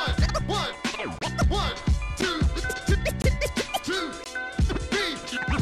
What?